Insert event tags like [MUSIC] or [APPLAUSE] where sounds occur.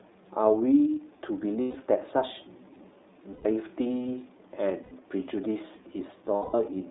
are we to believe that such [UNINTELLIGIBLE] naivety and prejudice is normal in